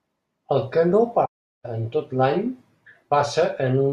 El que no en tot l'any, passa en un